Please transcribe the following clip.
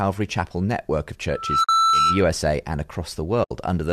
Calvary Chapel network of churches in the USA and across the world under the